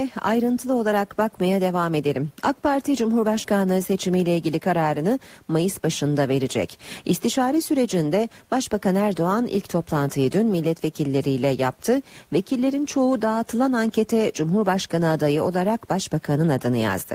ayrıntılı olarak bakmaya devam edelim. AK Parti Cumhurbaşkanlığı seçimiyle ilgili kararını Mayıs başında verecek. İstişare sürecinde Başbakan Erdoğan ilk toplantıyı dün milletvekilleriyle yaptı. Vekillerin çoğu dağıtılan ankete Cumhurbaşkanı adayı olarak Başbakan'ın adını yazdı.